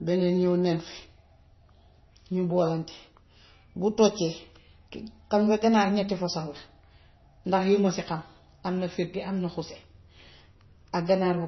beneen ñów nen fi ñu booleente. Bu tocee xam nga que ganaar ñetti façon la ndax yi ma si xam: am ne fëgge, am na xusi ak ganaar bu